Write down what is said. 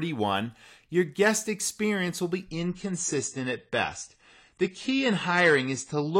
one, your guest experience will be inconsistent at best. The key in hiring is to look